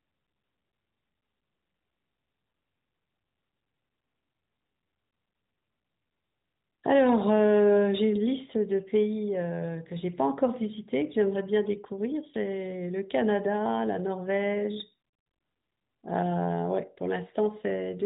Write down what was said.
Alors, euh, j'ai une liste de pays euh, que j'ai pas encore visités, que j'aimerais bien découvrir. C'est le Canada, la Norvège. Euh, ouais, pour l'instant, c'est deux